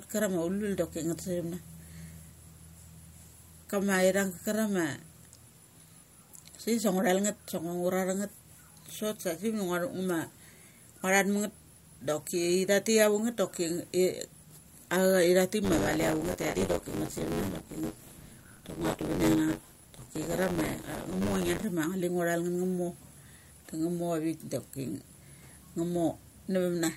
karung ma aulul doki ngeth sa thum na. Kama ithung karang ma sip sa nga thal ngeth sa ngu crana ngeth sot sa sip ma ngua ngua that mangeth. Doki ithatik avanget doki auk itha thik ma mali avanget taitha dik doki chai, auk aithatik ma mali avangeth tathadik doki ngeth sathum na doki ngeth du nguatu vaneng na ngeth doki chaning ma angumor ngia drum a ma li ngua thalngeth nga mor da nga mor avik doki nga mor na vum na.